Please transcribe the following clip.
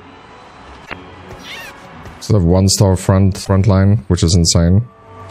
So I have one star front front line, which is insane.